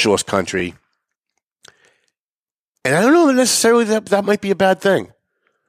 country, and I don't know that necessarily that that might be a bad thing.